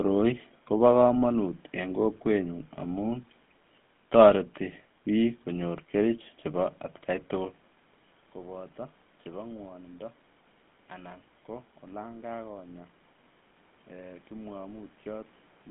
koroi kobokomonut en kokwenyun amun toreti biik konyor kerich cheboo atkai tukul koboto chebong'wonindo anan ko olon kakonyaa eeh kipngomutyot